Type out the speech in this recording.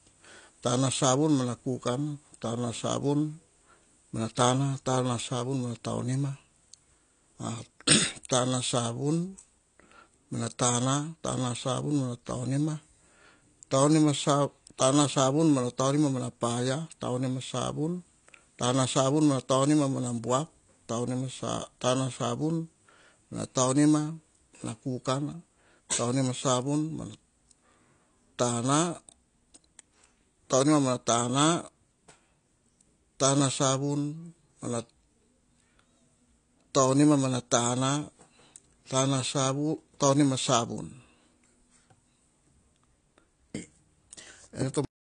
tana savun mona kukana, tana savun mona tana, tana savun mona taonima, tana savun mona taonima mana paia, tana savun mana taonima mana buak, tana savun mana taonima mana kukana, tana savun mana taonima mana kukana, tana savun mana taonima mona tana, taonima savun.